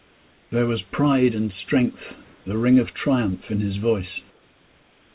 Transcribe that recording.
There was pride and strength, the ring of triumph in his voice.